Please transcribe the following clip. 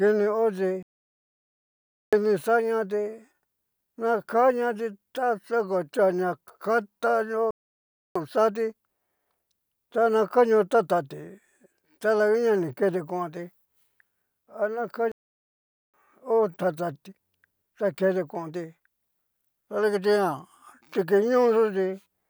kini ho ti, kini xa'a ñati na ka ñati ta xakotua na kata yó no xati ta na kanio tatati tadanguan ni keti kuanti ana kanio ho tatati ta keti konti tadutia kitjan tikiño